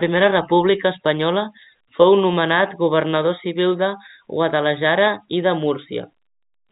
Primera República Espanyola fou nomenat governador civil de Guadalajara i de Múrcia.